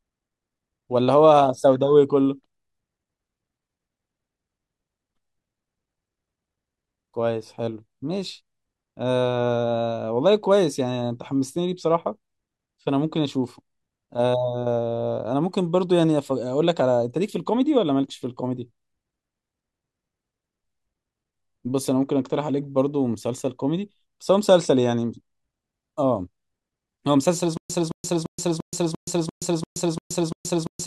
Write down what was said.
ولا هو سوداوي كله كويس حلو ماشي آه والله كويس يعني انت حمستني ليه بصراحه فانا ممكن اشوفه آه انا ممكن برضو يعني أف- اقول لك على انت ليك في الكوميدي ولا مالكش في الكوميدي بص انا ممكن اقترح عليك برضو مسلسل كوميدي بس هو مسلسل يعني اه هو مسلسل اسمه